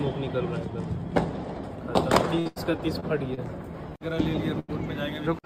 smoke निकल रहा है एकदम तीस का तीस फट गया वगैरह ले लिया रोड पे जाएंगे